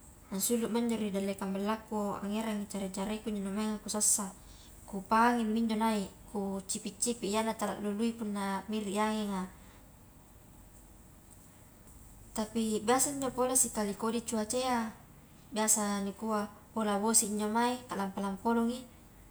Ansuluma injo ri dallekang ballakku angerangi care-careku injo nu maenga ku sassa ku pangingmi injo naik ku cipi-cipi iyana tala lului punna miri anginga, tapi biasa injo pole sikali kodi cuaca iya, biasa nikua oh la bosi i injo mae ka lampo-lampolongi,